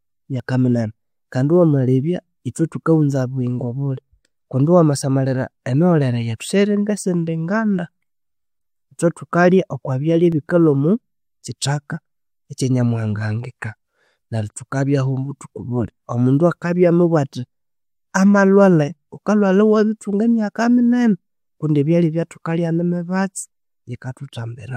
myaka minene kandi wamalhebya yithwe thukawuza buyingo bulhi kundi wamasamalira emiholere yethu siyiringesidingada yithwe thukalya oko byalya ebikalhwamu kyithaka ekyanyamuhanga ahangika neryo thukabyaho buthuku omobuthuku obulhi omundu akabya amabuwagha athi amalhwala yiwabirithunga emyaka binene kundi ebyalya ebyathukalya nimibatsi yikathuthambira